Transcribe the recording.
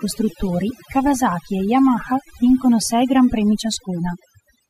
costruttori, Kawasaki e Yamaha vincono sei Gran Premi ciascuna.